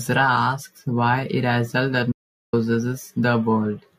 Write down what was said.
Ezra asks why Israel does possess the world.